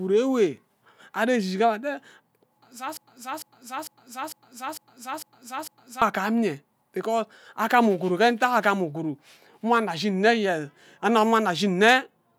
enwe are ke ejijik abe ate esaso agam nye agam ughuru mme ntak ghe agam ughuru nghe anno ashin nne yes agha anno ashin nne